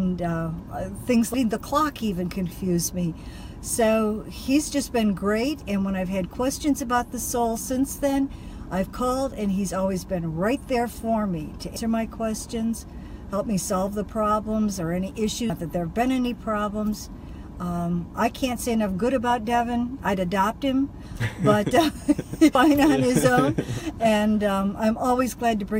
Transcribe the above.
uh, things setting the clock even can confuse me. So he's just been great, and when I've had questions about the Soul since then, I've called and he's always been right there for me to answer my questions, help me solve the problems or any issues, not that there have been any problems. Um, I can't say enough good about Devin. I'd adopt him, but uh, fine on his own. And um, I'm always glad to bring